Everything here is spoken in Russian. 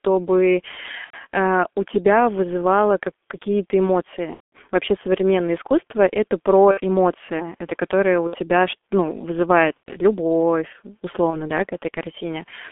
чтобы э, у тебя вызывало как, какие-то эмоции. Вообще современное искусство — это про эмоции, это которые у тебя ну, вызывает любовь, условно, да, к этой картине.